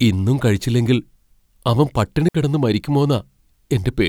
ഇന്നും കഴിച്ചില്ലെങ്കിൽ അവൻ പട്ടിണി കിടന്ന് മരിക്കുമോന്നാ എന്റെ പേടി.